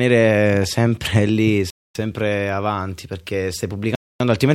rimanere sempre lì, sempre avanti, perché stai pubblicando, altrimenti